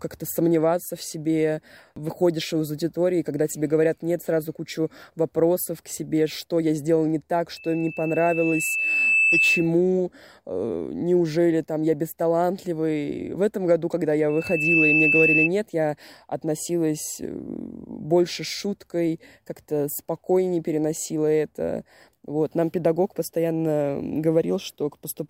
как-то сомневаться в себе, выходишь из аудитории, когда тебе говорят нет, сразу кучу вопросов к себе, что я сделал не так, что им не понравилось, почему, э, неужели там я бесталантливый. В этом году, когда я выходила и мне говорили нет, я относилась э, больше с шуткой, как-то спокойнее переносила это. Вот. Нам педагог постоянно говорил, что к поступлению